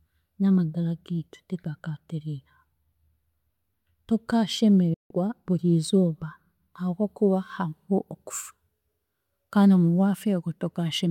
n'amagara giitu tigakaateereera, tokaashemererwa buriizooba ahabw'okuba hariho okufa, kandi waafeegwa tokaashemeregwa,